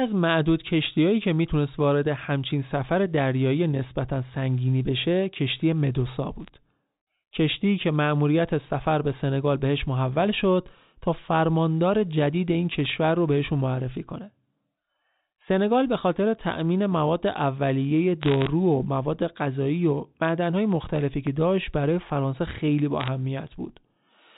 از معدود کشتیهایی که میتونست وارد همچین سفر دریایی نسبتا سنگینی بشه کشتی مدوسا بود. کشتی که مأموریت سفر به سنگال بهش محول شد تا فرماندار جدید این کشور رو بهشون معرفی کنه. سنگال به خاطر تأمین مواد اولیه دارو و مواد غذایی و معدنهای مختلفی که داشت برای فرانسه خیلی با اهمیت بود.